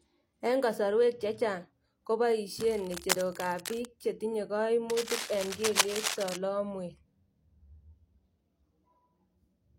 Eng kosorweek chechaang� koboisyeen ng�eecherookaab biik chetinyekayimuut eng keelyek solomweet